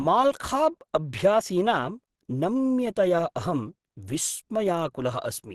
माल्खम्ब् अभ्यासीनां नम्यतया अहं विस्मयाकुलः अस्मि!